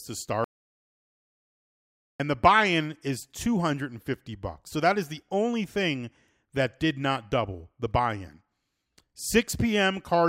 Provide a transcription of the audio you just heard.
to start and the buy-in is 250 bucks. So that is the only thing that did not double the buy-in. 6 p.m. cards